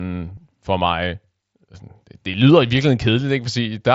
for mig. Det lyder i virkeligheden kedeligt, ikke? Fordi der,